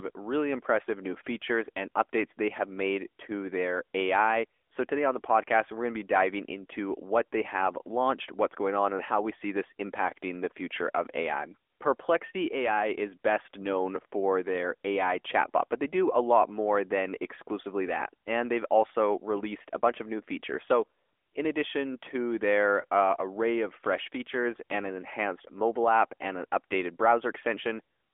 of really impressive new features and updates they have made to their AI. So, today on the podcast, we're going to be diving into what they have launched, what's going on, and how we see this impacting the future of AI. Perplexity AI is best known for their AI chatbot, but they do a lot more than exclusively that. And they've also released a bunch of new features. So, in addition to their uh, array of fresh features and an enhanced mobile app and an updated browser extension,